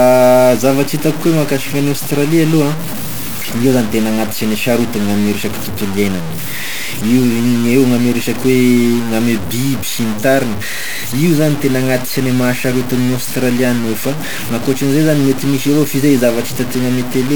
Zavatra hitako hoe mahakasiky an'i Aostralia aloha an, ndreo zany tena agnatign'isagne sarotigny gn'ame resaky tontolo iaignana, io i- eo gn'ame resaky hoe gn'ame biby sy ny tariny, io zany tena agnatin'isagny mahasarotigny gn'Aostraliana io fa gn'ankoatragn'izay zany mety misy avao f'izay zavatra hitantena ame tele